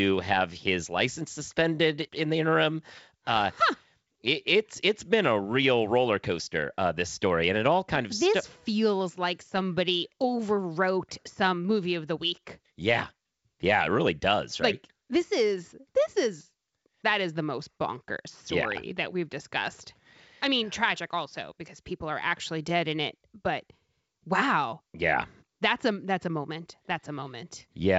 to have his license suspended in the interim. Uh, huh. it, it's it's been a real roller coaster. Uh, this story, and it all kind of this feels like somebody overwrote some movie of the week. Yeah, yeah, it really does. Right? Like this is this is that is the most bonkers story yeah. that we've discussed. I mean, tragic also because people are actually dead in it, but wow. Yeah. That's a that's a moment. That's a moment. Yeah.